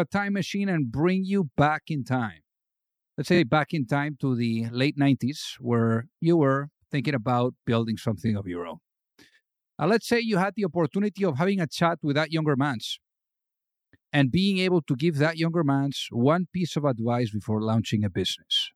a time machine and bring you back in time. Let's say back in time to the late 90s, where you were thinking about building something of your own. Uh, let's say you had the opportunity of having a chat with that younger Mance and being able to give that younger Mance one piece of advice before launching a business.